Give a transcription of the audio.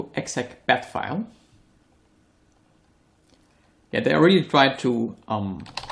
bat file. Yeah, they already tried to um,